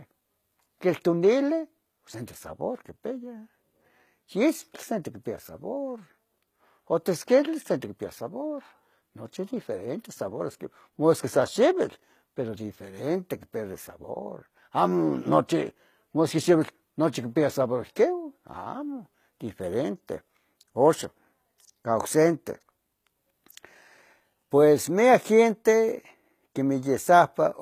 quiltonilin osente sabor quipia, yixuatl yenti quipia sabor, otosquilitl yenti quipia sabor. Nochi diferentes sabores qui, mosqui so xivitl pero diferente quipia de sabor. Amo nochi masqui xovitl nochi quipia sabor queo, amo diferente. Oxon cah oc sente, pues miac gente quimeh yi safa